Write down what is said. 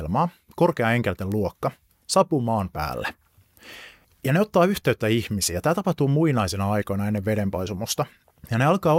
korkea enkelten luokka, saapuu maan päälle. Ja ne ottaa yhteyttä ihmisiä. Tämä tapahtuu muinaisena aikoina ennen vedenpaisumusta. Ja ne alkaa